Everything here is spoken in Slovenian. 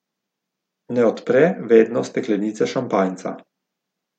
Ne odpre vedno steklenice šampanjca.